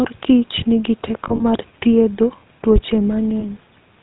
kich nigi teko mar thiedho tuoche mang'eny.